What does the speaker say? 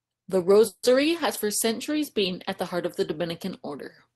The Rosary has for centuries been at the heart of the Dominican Order.